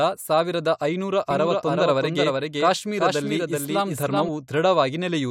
ಸಾವಿರದ ಐನೂರ ಅರವತ್ತೊಂದರವರೆಗೆ, ಕಾಶ್ಮೀರದಲ್ಲಿ ಇಸ್ಲಾಂ ಧರ್ಮವು ದೃಢವಾಗಿ